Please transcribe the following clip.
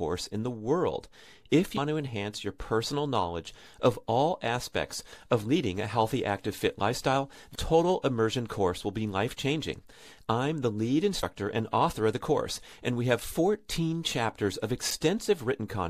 course in the world if want to enhance your personal knowledge of all aspects of leading a healthy, active, fit lifestyle, total immersion course will be life changing. I'm the lead instructor and author of the course, and we have 14 chapters of extensive written